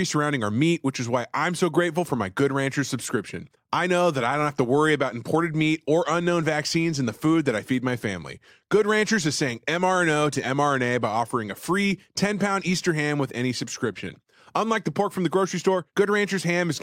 surrounding our meat, which is why I'm so grateful for my Good Ranchers subscription. I know that I don't have to worry about imported meat or unknown vaccines in the food that I feed my family. Good Ranchers is saying "MRNO" to mRNA by offering a free 10 pound Easter ham with any subscription. Unlike the pork from the grocery store, Good Ranchers ham is